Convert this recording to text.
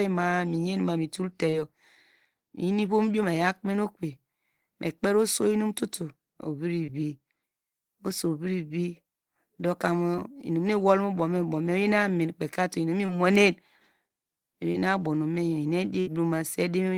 maa miye tul teyo iyin ivom dioma iya komen okuve mekperi oso inututu ovirivi oso ovrivi dokamu inunu iwol mu ubow me oyin amin kpekatu inun nu iwol ewenu abonu me yor edigbomase, edimoyi